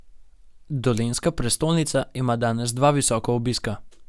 Dolenjska prestolnica ima danes dva visoka obiska.